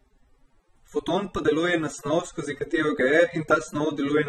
Foton pa deluje na snov, skozi katero gre, in ta snov deluje